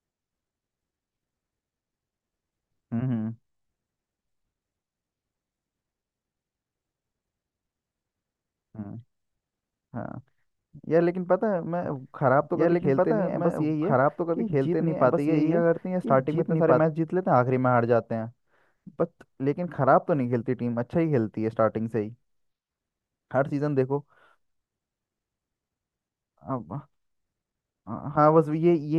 हम्म हम्म हम्म, हाँ यार लेकिन पता है मैं खराब तो कभी खेलते नहीं है बस यही है कि जीत नहीं पाते ये ये क्या करती है स्टार्टिंग में इतने सारे मैच जीत लेते हैं आखिरी में हार जाते हैं बट लेकिन खराब तो नहीं खेलती टीम अच्छा ही खेलती है स्टार्टिंग से ही हर सीजन देखो अब हाँ हाँ, बस ये ये